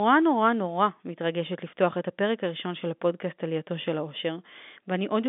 נורא נורא מתרגשת לפתוח את הפרק הראשון של הפודקאסט עלייתו של האושר, ואני עוד